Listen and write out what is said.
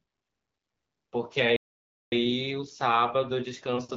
porque aí o sábado eu descanso